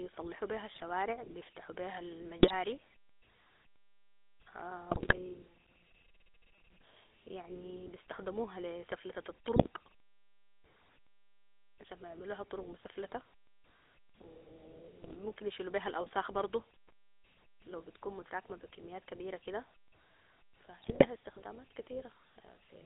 بيصلحو بيها الشوارع ويفتحو بيها المجاري و- يعني بيستخدموها لي سفلتت الطرق عشان ما يعملوها طرق مسفلته و ممكن أن يشيلوا بيها الأوساخ برضو لوبتكون متراكمة بكميات كبيرة كده ، فعندها استخدامات كتيرة في